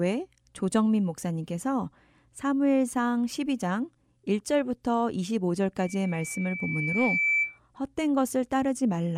조정민 목사님께서 사무엘상 12장 1절부터 25절까지의 말씀을 본문으로 헛된 것을 따르지 말라